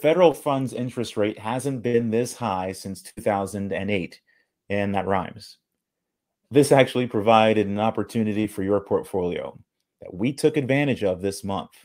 federal funds interest rate hasn't been this high since 2008 and that rhymes. This actually provided an opportunity for your portfolio that we took advantage of this month.